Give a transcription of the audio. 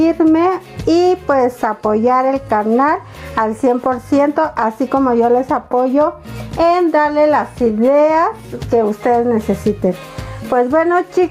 seguirme y pues apoyar el canal al 100%, así como yo les apoyo en darle las ideas que ustedes necesiten. Pues bueno